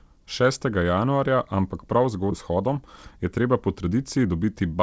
Šestega januarja, ampak prav zgodaj, vzhodom, je treba po tradiciji dobiti